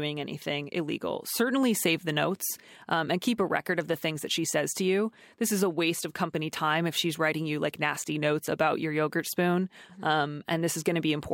doing anything illegal. Certainly save the notes um, and keep a record of the things that she says to you. This is a waste of company time if she's writing you like nasty notes about your yogurt spoon. Mm-hmm. Um, and this is going to be